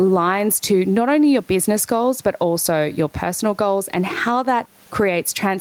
aligns to not only your business goals, but also your personal goals and how that creates